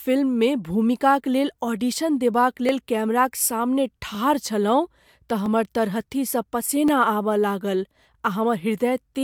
फिल्ममे भूमिकाक लेल ऑडिशन देबाक लेल कैमराक सामने ठाड़ छलहुँ तऽ हमर तरहत्थी स पसेना आबय लागल आ हमर ह्रदय